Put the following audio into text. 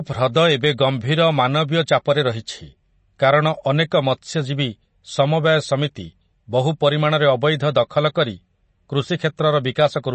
ହ୍ରଦ ଏବେ ଗମ୍ଭୀର ମାନବୀୟ ଚାପରେ ରହିଛି, କାରଣ ଅନେକ ମତ୍ସ୍ୟଜୀବୀ ସମବାୟ ସମିତି ବହୁ ପରିମାଣରେ ଅବୈଧ ଦଖଲ କରି କୃଷି କ୍ଷେତ୍ରର ବିକାଶ